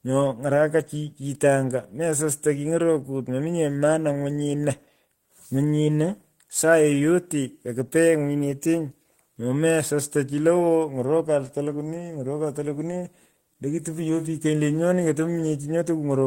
nyo ng’aroka chi chito anga mesasta kiny’orokut. mominye maana ngwunyinu. ngwunyinu kila saa yoyote. kakupea ngwunyinete nyi. Nyo mesasta chi lo awoo ny’orokan to lukwu nee ng’orokan to lukwu nee. Ndo kitopyo pich keny lenyoni koyo mominye chi nyo takuny’arokoi